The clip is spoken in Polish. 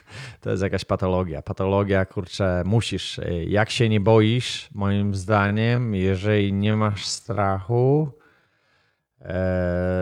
to jest jakaś patologia. Patologia, kurczę, musisz. E, jak się nie boisz, moim zdaniem, jeżeli nie masz strachu,